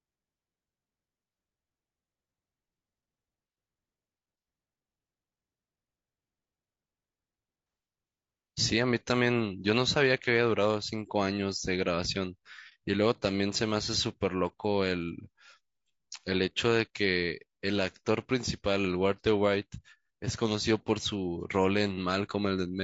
Sí, a mí también, yo no sabía que había durado cinco años de grabación y luego también se me hace súper loco el el hecho de que el actor principal, Walter White, es conocido por su rol en Malcolm el del